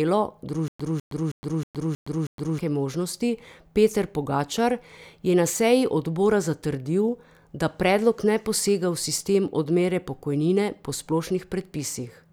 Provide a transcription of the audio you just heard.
delo, družino, enake možnosti Peter Pogačar je na seji odbora zatrdil, da predlog ne posega v sistem odmere pokojnine po splošnih predpisih.